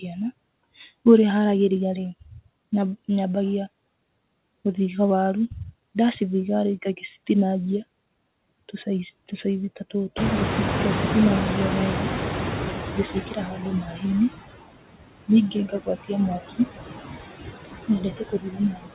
,rĩu ũrĩa haragĩria rĩ, nyambagia gũthitha waru, ndacithitha rĩu ngagĩcitinangia tũ size ta tũtũ, ngacitinangia wega, ngaciĩkĩra handũ maĩinĩ ,ningĩ ngagwatia mwaki ,nyendete kũrũga na ngũ,